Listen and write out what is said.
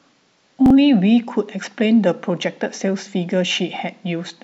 only Wee could explain the projected sales figure she had used